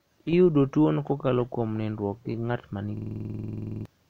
Iyudo tuwono kokalo kuom nindruok gi ng�at ma nigi